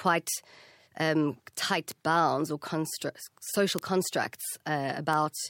quite um, tight bounds or constructs, social constructs uh, about